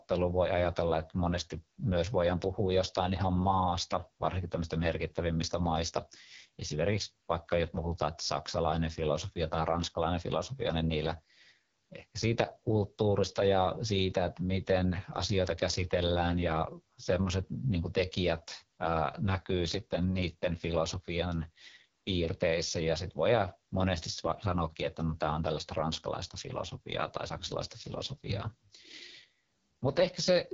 jaottelu voi ajatella, että monesti myös voidaan puhua jostain ihan maasta, varsinkin tämmöistä merkittävimmistä maista. Esimerkiksi vaikka jos puhutaan, että saksalainen filosofia tai ranskalainen filosofia, niin niillä ehkä siitä kulttuurista ja siitä, että miten asioita käsitellään ja semmoiset niin tekijät ää, näkyy sitten niiden filosofian piirteissä ja sitten voi monesti sanoakin, että no tämä on tällaista ranskalaista filosofiaa tai saksalaista filosofiaa. Mm. Mutta ehkä se